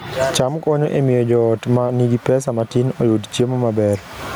cham konyo e miyo joot ma nigi pesa matin oyud chiemo maber